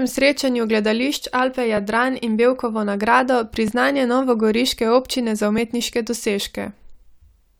srečanju gledališč Alpe Jadran in Bevkovo nagrado, priznanje novogoriške občine za umetniške dosežke.